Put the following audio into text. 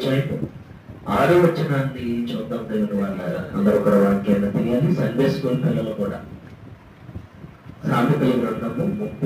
అధ్యాయం ఆరు వచ్చినాన్ని చూద్దాం దేవుని వాళ్ళ అందరూ ఒక వాక్యాన్ని తెలియాలి సండే స్కూల్ పిల్లలు కూడా సామెతల గ్రంథము ముప్పై